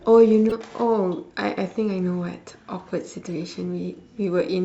oh you know oh I I think I know what awkward situation we we were in